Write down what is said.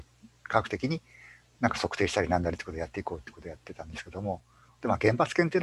う科学的になんか測定したりなんだりってことをやっていこうってことをやってたんですけどもで、まあ、原発研っていう